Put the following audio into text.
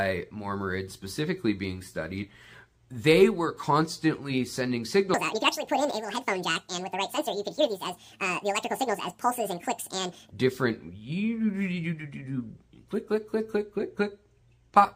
eye mormyrid specifically being studied they were constantly sending signals out and you could actually put in a little headphone jack and with the right sensor you could hear these as uh, the electrical signals as pulses and clicks and different click click click click click click pop